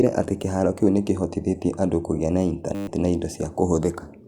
atĩ kĩhaaro kĩu nĩ kĩhotithĩtie andũ kũgĩa na intaneti na indo cia kũhũthĩka.